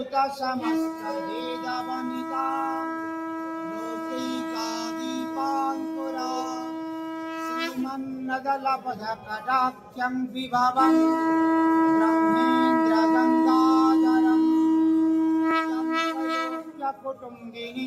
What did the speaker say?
समस्तवेदवनिता लोपीकादीपा मन्नदलपधकटाख्यं विभवन् ब्रह्मेन्द्रगङ्गाजरम् कुटुम्बिनीं